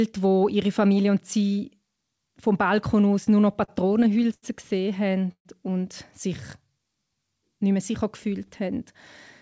wo ihre Familie und sie vom Balkon aus nur noch Patronenhülsen gesehen haben und sich nicht mehr sicher gefühlt haben.